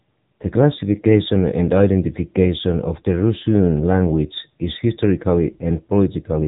The classification and identification of the Rusyn language is historically and politically